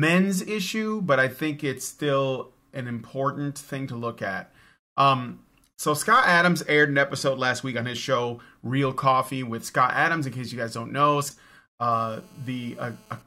men's issue, but I think it's still an important thing to look at. Um, so Scott Adams aired an episode last week on his show Real Coffee with Scott Adams. In case you guys don't know, uh, the uh, uh,